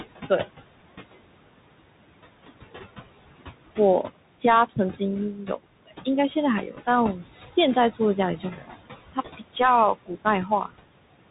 对，我家曾经有，诶应该现在还有，但我现在住的家里就没有。它比较古代化，